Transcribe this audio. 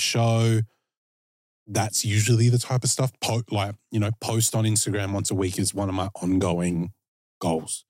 show. That's usually the type of stuff. Po- like you know, post on Instagram once a week is one of my ongoing goals.